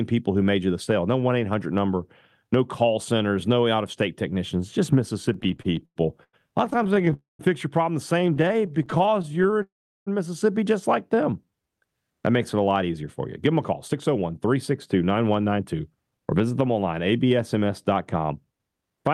people who made you the sale. No 1 800 number, no call centers, no out of state technicians, just Mississippi people. A lot of times they can fix your problem the same day because you're in Mississippi just like them. That makes it a lot easier for you. Give them a call, 601 362 9192, or visit them online, absms.com. Find